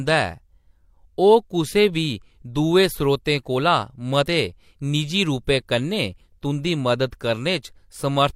औंदा ऐ, ओह्‌‌ कुसै बी दुए स्रोतें कोला मते निजी रूपै कन्नै तुंʼदी मदद करने च समर्थ